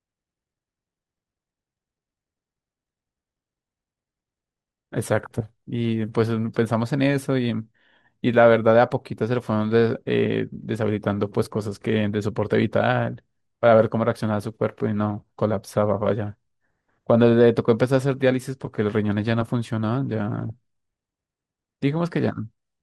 Exacto. Y pues em, pensamos en eso y, y la verdad de a poquito se le fueron des- eh, deshabilitando pues cosas que de soporte vital para ver cómo reaccionaba su cuerpo y no colapsaba, vaya. Cuando le tocó empezar a hacer diálisis porque los riñones ya no funcionaban, ya digamos que ya, no.